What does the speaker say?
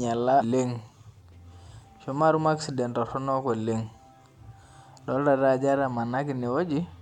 ainyala oleng eshomo atum accident toronok oleng adolta ajo etamanaki inewueji